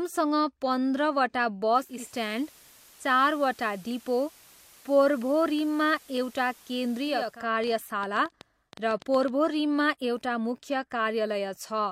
पन्ध्रवटा bus stand, चारवटा depot, पोर्भोरिममा एउटा केन्द्रीय कार्यशाला र पोर्भोरिममा एउटा मुख्य कार्यालय छ।